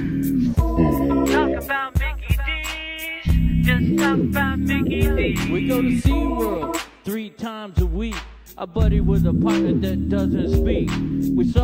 D's, Talk about just stop by Mickey D. We go to SeaWorld three times a week. A buddy with a partner that doesn't speak. We